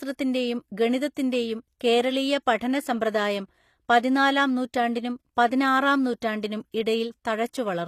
ഗണിതത്തിന്‍റെയും കേരളീയ പഠനസമ്പ്രദായം പതിനാലാം നൂറ്റാണ്ടിനും പതിനാറാം നൂറ്റാണ്ടിനും ഇടയിൽ തഴച്ചുവളർന്നു.